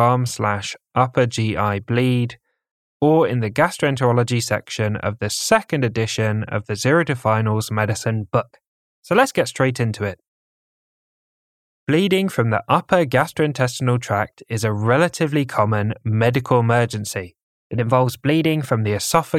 slash upper GI bleed or in the gastroenterology section of the second edition of the Zero to Finals medicine book. So let's get straight into it. Bleeding from the upper gastrointestinal tract is a relatively common medical emergency it involves bleeding from the esophagus,